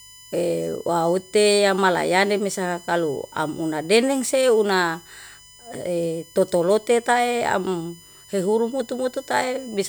e waute yamalayane mesa kalu amuna dene se una totolote tae am hehuru butu-butu tae bisa